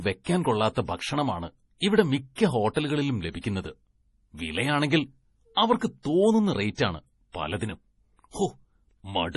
വെയ്ക്കാന്‍ കൊള്ളാത്ത ഭക്ഷണമാണ് ഇവിടെ മിക്ക ഹോട്ടലുകളിലും ലഭിക്കുന്നത്, വിലയാണെങ്കില്‍ അവര്‍ക്ക് തോന്നുന്ന റേറ്റാണ് പലതിനും, ഹോ മടുത്തു.